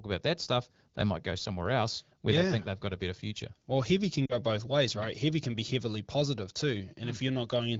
about that stuff, they might go somewhere else where yeah. they think they've got a better future. Well, heavy can both ways, right? Heavy can be heavily positive too. And mm if you're not going into